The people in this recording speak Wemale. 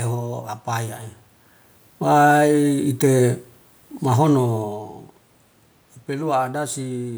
eho apaya'i wai ite mahono upulua adasi